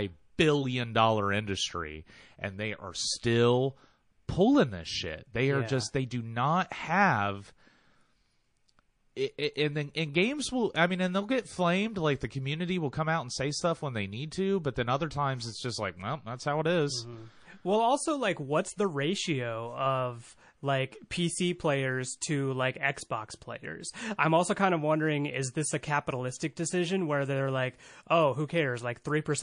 multi-billion dollar industry and they are still pulling this shit. They are yeah. just they do not have. It, it, and then and games will i mean and they'll get flamed like the community will come out and say stuff when they need to but then other times it's just like well that's how it is. Mm-hmm. well also like what's the ratio of like PC players to like Xbox players. I'm also kind of wondering is this a capitalistic decision where they're like, "Oh, who cares? Like 3%